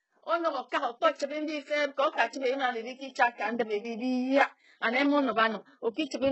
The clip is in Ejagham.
anok okak okpor chibe mbi feb ka oka chibe mbim abi erong ekicha ka ndip ebi bi yak and emo nob anor oki chibe